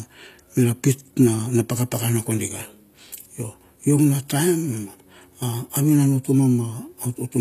mila pit na pakapakana kondika. Yo yong na time a avinan utuma ma utuma